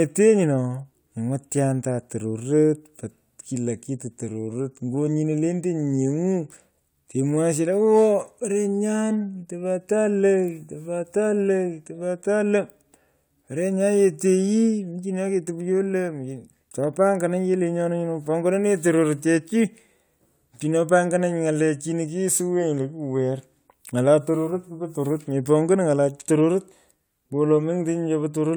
koronetenyi no. nyungwityanda tororot. kila kitu tororot. nyo nyine lentenyi nyeny’u imwaghanyi asiyech lo awo. parenyan. topatan lo topata lo. tapuran lo. porenyan yeteyii. muchino ketopyo lo. topangananyi ye nyu lenyona no. ponyonee tororot chechi. uchino panyananyi ng’alechino kisuwugenyi lo kikuwer. Ng’ala tororot kupo tororot. meponyonoi ny’ala tororot kupo tororot. meponyonoi ny’ala tororot. ombowolo menyitenyi nye chopo tororot